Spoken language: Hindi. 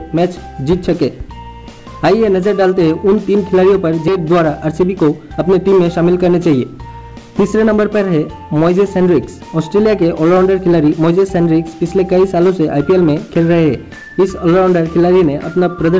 मैच जीत सके आइए नजर डालते हैं उन तीन खिलाड़ियों पर ट्रेड द्वारा आरसीबी को अपनी टीम में शामिल करना चाहिए तीसरे नंबर पर है मोइजे सेंड्रिक्स ऑस्ट्रेलिया के ऑलराउंडर खिलाड़ी मोइजे सेंड्रिक्स पिछले कई सालों से आईपीएल में खेल रहे हैं इस ऑलराउंडर खिलाड़ी ने अपना प्रदर्शन